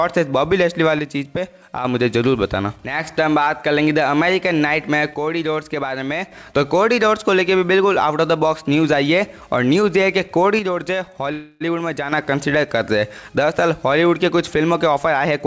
thoughts है Bobby Lashley वाली चीज़ पर आप मुझे ज़रूर बताना नेक्स्ट हम बात कर लेंगे द अमेरिकन नाइट में कोडी डोर्स के बारे में तो कोडी डोर्स को लेकर भी बिल्कुल out of the box news आई है और न्यूज़ ये है कि कोडी डोर्स है हॉलीवुड में जाना कंसिडर कर रहे हैं दरअसल हॉलीवुड के कुछ फिल्मों के ऑफर आए हैं